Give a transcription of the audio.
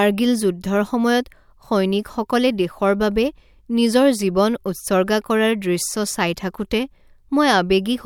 কাৰ্গিল যুদ্ধৰ সময়ত সৈনিকসকলে দেশৰ বাবে নিজৰ জীৱন উৎসৰ্গা কৰাৰ দৃশ্য চাই থাকোঁতে মই আৱেগিক